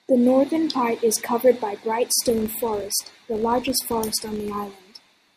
The Northern part is covered by Brighstone Forest the largest forest on the Island.